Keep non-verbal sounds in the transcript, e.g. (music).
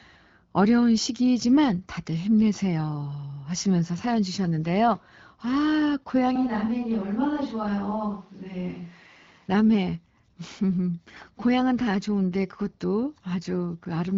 어려운 시기이지만 다들 힘내세요. 하시면서 사연 주셨는데요. 아, 고향이 남해니 얼마나 좋아요. 네. 남해. (laughs) 고향은 다 좋은데 그것도 아주 그